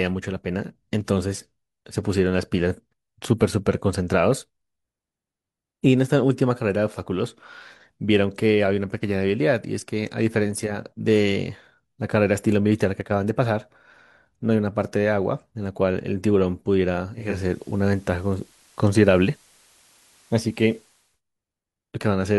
mucho la pena, entonces se pusieron las pilas súper, súper concentrados Y en esta última carrera de obstáculos vieron que había una pequeña debilidad y es que a diferencia de la carrera estilo militar que acaban de pasar, no hay una parte de agua en la cual el tiburón pudiera ejercer una ventaja cons- considerable. Así que lo que van a hacer